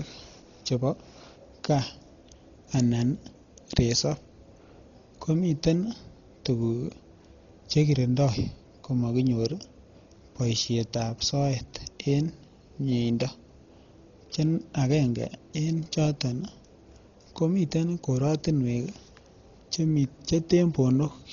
chebo anan resop ii komiten tuguk Che kirindoi komakinyor boisionik ab soet en miendo Che agenge en choton komiten koratinwek Che tembonok